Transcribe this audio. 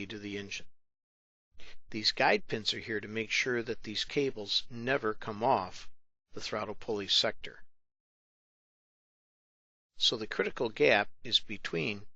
of the engine. These guide pins are here to make sure that these cables never come off the throttle pulley sector. So the critical gap is between